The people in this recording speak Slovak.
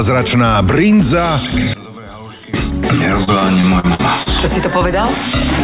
zázračná brinza... To dobré halušky nerobila ani moja mama. Čo si to povedal?